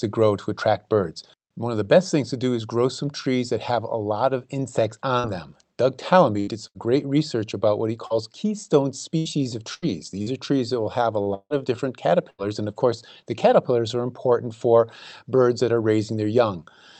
to grow to attract birds. One of the best things to do is grow some trees that have a lot of insects on them. Doug Tallamy did some great research about what he calls keystone species of trees. These are trees that will have a lot of different caterpillars, and of course, the caterpillars are important for birds that are raising their young.